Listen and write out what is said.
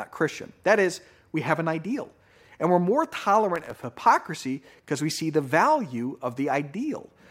not Christian. That is, we have an ideal. And we're more tolerant of hypocrisy because we see the value of the ideal.